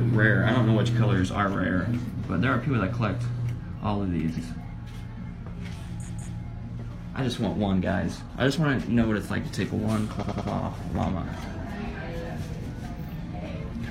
rare. I don't know which colors are rare, but there are people that collect all of these. I just want one, guys. I just want to know what it's like to take one claw llama.